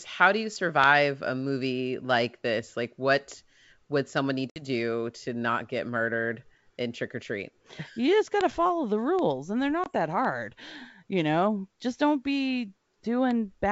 how do you survive a movie like this like what would someone need do to not get murdered in trick or treat you just got to follow the rules and they're not that hard you know just don't be doing